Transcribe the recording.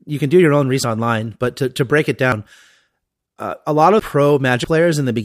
you can do your own research online, but to to break it down, uh, a lot of pro Magic players in the